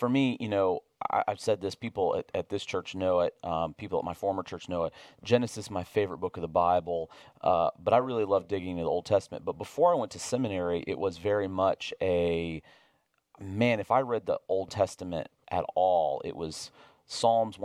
for me, you know, I, have said this. People at, at, this church know it. Um, people at my former church know it. Genesis is my favorite book of the Bible, uh, but I really love digging into the Old Testament. But before I went to seminary, it was very much a man. If I read the Old Testament at all, it was Psalms